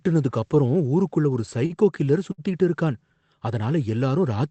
இருட்டுனதுக்கு அப்பறம் ஊருக்குள்ள ஒரு சைக்கோ கில்லர் சுத்திட்டு இருக்கான், அதனால எல்லாரும் ராத்திரி